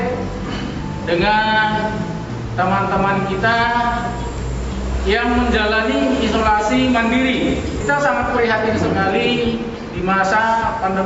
dengan teman-teman kita yang menjalani isolasi mandiri. Kita sangat prihatin sekali di masa pandemi